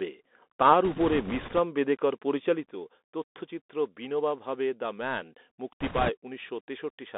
তাঁর উপরে বিশ্রাম বেদেকর পরিচালিত তথ্যচিত্র ‘বিনোবা ভাবে, দ্য ম্যান’ মুক্তি পায় উনিশশো তেষট্টি